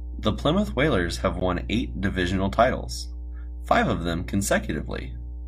The Plymouth Whalers have won eight divisional titles, five of them consecutively.